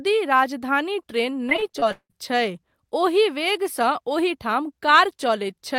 राजधानी ट्रेन नहि चलैत छै, ओहि वेगसँ ओहिठाम कार चलैत छै,